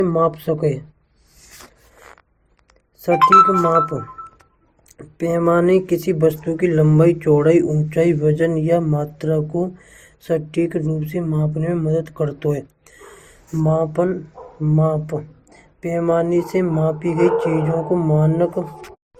माप सकें। सटीक माप, पैमाने किसी वास्तु की लंबाई चौड़ाई ऊंचाई वजन या मात्रा को सके। रूप से मापन मदद करते हुए है। मापन पैमाने से मापी गई चीजों को मानक